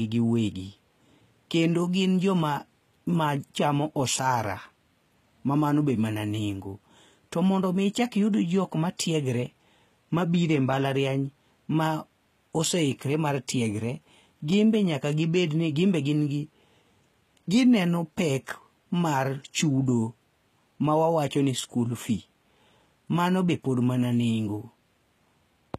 gi giwegi kendo gin joma machamo osara ma mano be mana nengo to m,ondo mi ichak iyud jok matiegre mabiro e mbalariany ma oseikre mar tiegre, gin be nyaka gibed ni gin be gimn gi gineno pek mar chudo mawawacho ni school fee, mano be pod mana nengo.